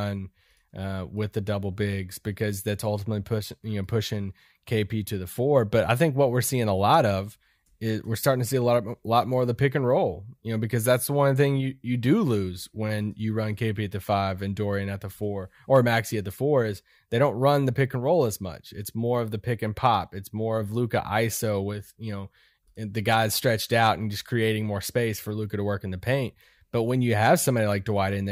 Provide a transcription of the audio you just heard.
run uh, with the double bigs because that's ultimately pushing you know pushing KP to the four. But I think what we're seeing a lot of is we're starting to see a lot of, a lot more of the pick and roll, you know, because that's the one thing you you do lose when you run KP at the five and Dorian at the four or Maxi at the four is they don't run the pick and roll as much. It's more of the pick and pop. It's more of Luka ISO with you know the guys stretched out and just creating more space for Luka to work in the paint. But when you have somebody like Dwight in there,